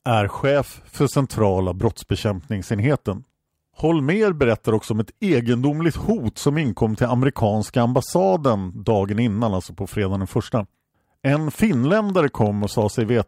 är chef för centrala brottsbekämpningsenheten. Holmer berättar också om ett egendomligt hot som inkom till amerikanska ambassaden dagen innan, alltså på fredagen den första. En finländare kom och sa sig veta